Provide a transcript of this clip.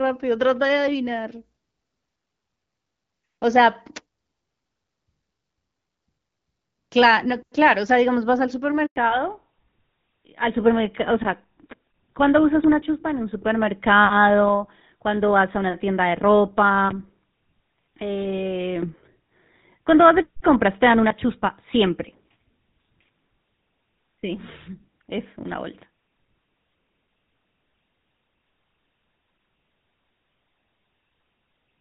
rápido. Trata de adivinar. O sea, cla- no, claro, o sea, digamos, vas al supermercado, al supermercado, o sea, cuando usas una chuspa en un supermercado, cuando vas a una tienda de ropa, eh, cuando vas de compras te dan una chuspa siempre. Sí. Es una bolsa.